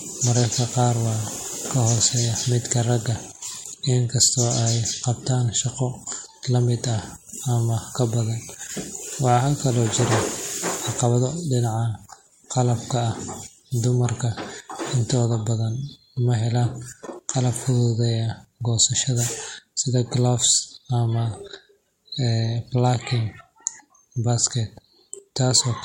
mararka qaar waa ka hooseeyaa midka ragga, in kastoo ay qabtaan shaqo la mid ah ama ka badan. Waxaa kaloo jiro caqabado dhinaca qalabka ah, dumarka intooda badan ma helaan qalab fududeeya goosashada, sida gloves ama plucking baskets, taasoo..